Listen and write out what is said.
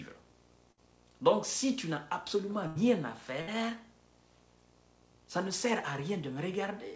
Donc, si tu n'as absolument rien à faire, ça ne sert à rien de me regarder.